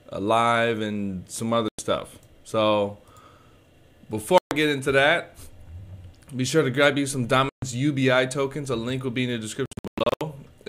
Alive, and some other stuff. So before get into that, be sure to grab you some Dominance UBI tokens. A link will be in the description below.